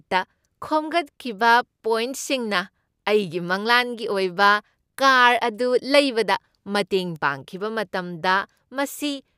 ꯈꯣꯝꯒꯠꯈꯤꯕ ꯄꯣꯏꯟꯠꯁꯤꯡꯅ ꯑꯩꯒꯤ ꯃꯪꯂꯥꯟꯒꯤ ꯑꯣꯏꯕ ꯀꯥꯔ ꯑꯗꯨ ꯂꯩꯕꯗ ꯃꯇꯦꯡ ꯄꯥꯡꯈꯤꯕ ꯃꯇꯝꯗ ꯃꯁꯤ